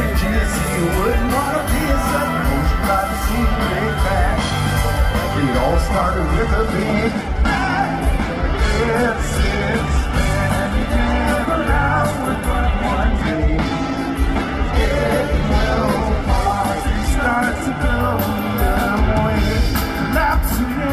Fiji's, you wouldn't want to be a sudden motion by the back. It all started with a beat.